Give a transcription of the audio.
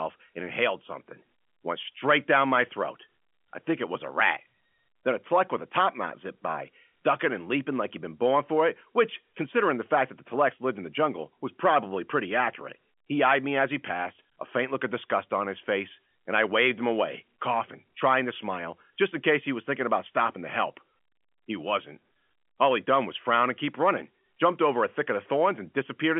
and inhaled something. Went straight down my throat. I think it was a rat. Then a telek with a top knot zipped by, ducking and leaping like he'd been born for it, which, considering the fact that the teleks lived in the jungle, was probably pretty accurate. He eyed me as he passed, a faint look of disgust on his face, and I waved him away, coughing, trying to smile, just in case he was thinking about stopping to help. He wasn't. All he done was frown and keep running, jumped over a thicket of thorns, and disappeared